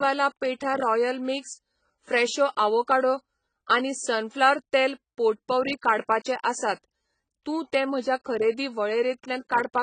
पेठा royal mix, Fresho avocado आनी sunflower तेल potpourri काडपाचे आसात, तूं ते म्हज्या खरेदी वळेरेंतल्यान काडपाक